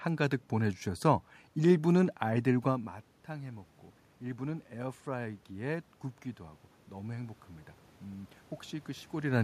한가득 보내주셔서 일부는 아이들과 마탕 해먹고 일부는 에어프라이기에 굽기도 하고 너무 행복합니다. 음, 혹시 그 시골이라는